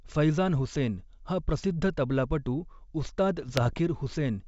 फैझान हुसेन हा प्रसिद्ध तबलापटू उस्ताद झाकिर हुसेन